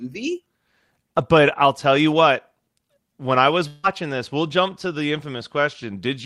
movie. Uh, but I'll tell you what, when I was watching this, we'll jump to the infamous question Did